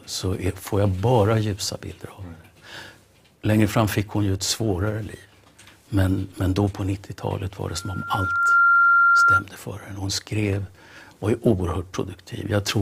så är, får jag bara ljusa bilder av henne. Längre fram fick hon ju ett svårare liv. Men, men då på 90-talet var det som om allt stämde för henne. Hon skrev och är oerhört produktiv. Jag tror